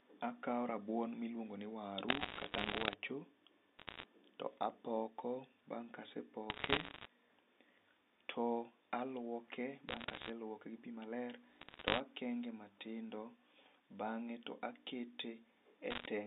Akawo rabuon miluongo ni waru kata ngwacho. To apoko bang' kasepoke to aluoke. Bang' kaseluoke gi pi maler to akenge matindo. Bang'e to akete e tenga